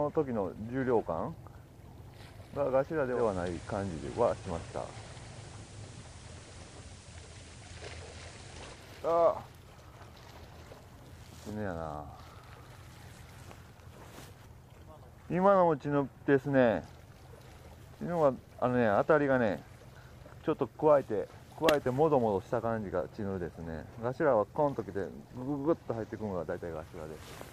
の時の重量感が頭ではない感じはしましたああ死ぬやな今のうちのですね昨日はあのね当たりがねちょっと加えて加えてもどもどした感じが血のですね頭はコンときてグググッと入ってくるのが大体頭で